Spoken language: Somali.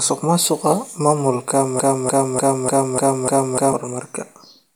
Musuqmaasuqa maamulka horumarka.